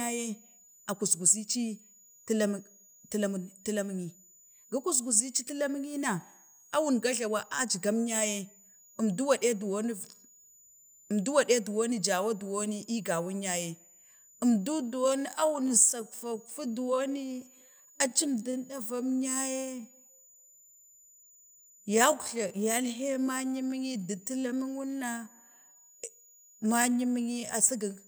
yaye, a kusguzici tulamuk, tulamate, tulamu nyi, gi kusgu zayci tulamu nyi na awun ga jlawak acgam ya ye əmdu waɗe nik, dowo nef, əmdum gaɗe downek jaw dowoni ii gawun ya ye əmdu duwoni a wumsak faktu dowoni acin əmdom ɗavam ya ye, yak jla, yal heo mayin mini du tulumuwun na mayi a segik